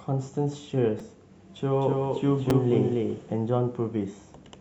Constance Sheares Chew Chew Boon Lay and John Purvis